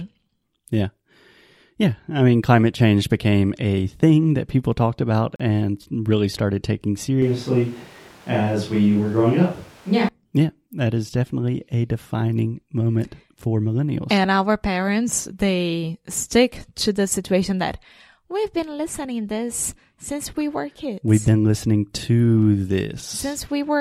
change yeah yeah i mean climate change became a thing that people talked about and really started taking seriously as we were growing up yeah yeah, that is definitely a defining moment for millennials. And our parents, they stick to the situation that we've been listening this since we were kids. We've been listening to this since we were